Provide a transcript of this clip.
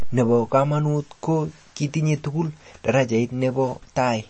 Ne bo kmonut ko kitinye tugul darajait ne bo tai.